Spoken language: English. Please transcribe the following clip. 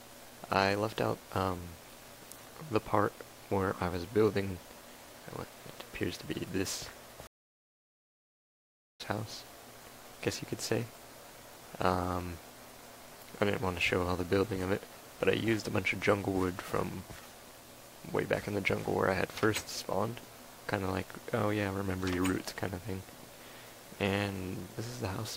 I left out um, the part where I was building what appears to be this house, I guess you could say. Um, I didn't want to show all the building of it, but I used a bunch of jungle wood from way back in the jungle where I had first spawned. Kind of like, oh yeah, remember your roots kind of thing. And this is the house